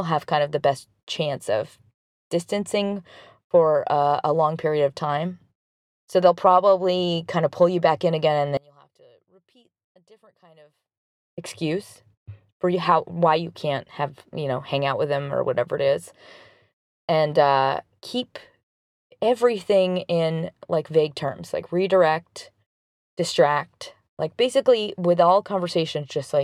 have kind of the best chance of distancing for uh, a long period of time. So they'll probably kind of pull you back in again, and then you'll have to repeat a different kind of excuse for you how why you can't have you know hang out with them or whatever it is, and uh, keep everything in like vague terms like redirect, distract, like basically with all conversations just like